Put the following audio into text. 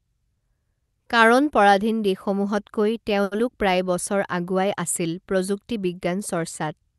কাৰণ পৰাধীন দেশসমূহতকৈ তেওঁলোক প্ৰায় বছৰ আগুৱাই আছিল প্ৰযুক্তি বিজ্ঞান চৰ্চাত